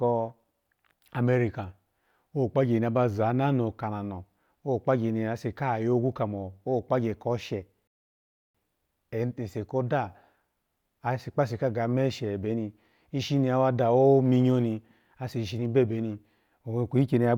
ka america, owo kpagye ni aba zananoko, owokpagye asekaha yomo okpagye koshe esekoda akpawasu kaha ga meshe ebeni ese koda akpaw asukaha gu gbeshe. Ishi ni adu wo minyoni aseshi shini gabebeni kulikyikyen.